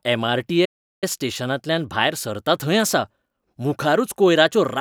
MRTS. स्टेशनांतल्यान भायर सरता थंय आसा, मुखारूच कोयराच्यो